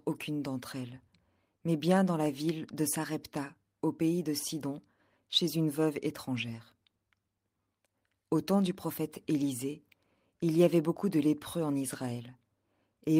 aucune d'entre elles, mais bien dans la ville de Sarepta, au pays de Sidon, chez une veuve étrangère. Au temps du prophète Élisée, il y avait beaucoup de lépreux en Israël, et